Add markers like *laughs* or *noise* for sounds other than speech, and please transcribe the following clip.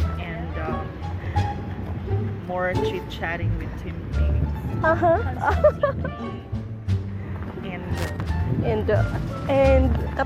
more chit-chatting with Tim Pings. Uh-huh. *laughs* and, uh, and, uh, and,